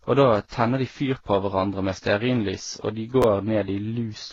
Og da tenner de fyr på hverandre med stearinlys, og de går ned i lus